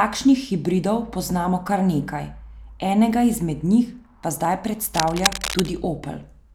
Takšnih hibridov poznamo kar nekaj, enega izmed njih pa zdaj predstavlja tudi Opel.